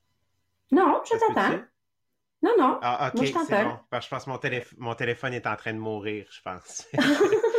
Non, je t'attends. Non, non. Ah, ok, c'est je pense que mon téléphone est en train de mourir, je pense.